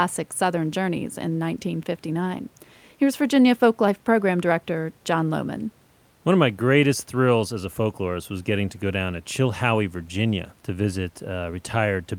classic Southern journeys in 1959. Here's Virginia Folklife Program Director Jon Lohman. One of my greatest thrills as a folklorist was getting to go down to Chilhowie, Virginia, to visit uh, retired